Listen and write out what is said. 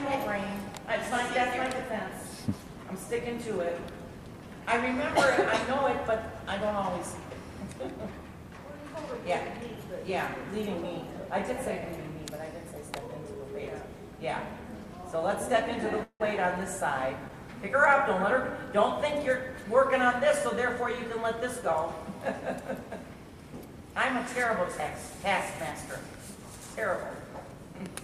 chemo brain. my, that's my defense. I'm sticking to it. I remember it, I know it, but I don't always. yeah, yeah, leading me. I did say leading me, but I didn't say step into the weight. Yeah. So let's step into the weight on this side. Pick her up. Don't let her. Don't think you're working on this, so therefore you can let this go. I'm a terrible task taskmaster. Terrible.